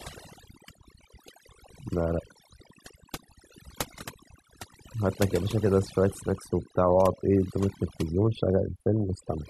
لا لا هات لك يا باشا كده شوية سناكس وبتاع واقعد ايه قدام التلفزيون شغل الفيلم واستمتع